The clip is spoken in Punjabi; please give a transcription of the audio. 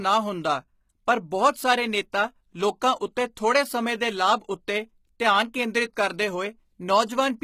ਨਾ ਹੁੰਦਾ ਪਰ ਬਹੁਤ ਸਾਰੇ ਨੇਤਾ ਲੋਕਾਂ ਉੱਤੇ ਥੋੜੇ ਸਮੇਂ ਦੇ ਲਾਭ ਉੱਤੇ ਧਿਆਨ ਕੇਂਦ੍ਰਿਤ ਕਰਦੇ ਹੋਏ ਨੌਜਵਾਨ